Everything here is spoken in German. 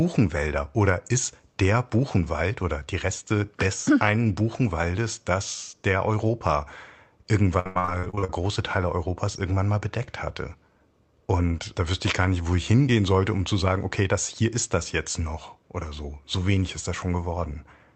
Buchenwälder oder ist der Buchenwald oder die Reste des einen Buchenwaldes, das der Europa irgendwann mal oder große Teile Europas irgendwann mal bedeckt hatte. Und da wüsste ich gar nicht, wo ich hingehen sollte, um zu sagen, okay, das hier ist das jetzt noch oder so. So wenig ist das schon geworden.